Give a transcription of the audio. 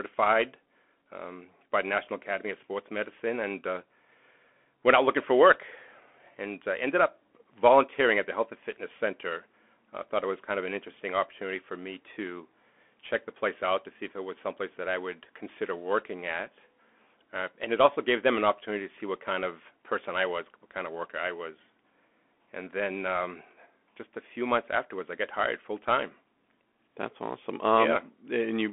certified um, by the National Academy of Sports Medicine and uh, went out looking for work. And uh, ended up volunteering at the Health and Fitness Center. I thought it was kind of an interesting opportunity for me to check the place out to see if it was someplace that I would consider working at. Uh, and it also gave them an opportunity to see what kind of person I was, what kind of worker I was. And then um, just a few months afterwards, I got hired full time. That's awesome. Um, yeah. And you